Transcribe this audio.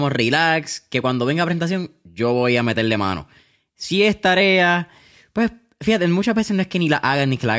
relax, que cuando venga presentación yo voy a meterle mano. Si es tarea, pues fíjate, muchas veces no es que ni la haga ni que la